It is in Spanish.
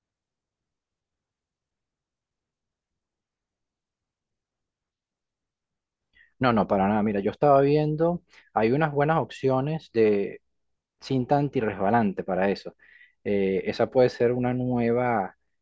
No, no, para nada. Mira, yo estaba viendo, hay unas buenas opciones de cinta antirresbalante para eso. Eh, esa puede ser una nueva,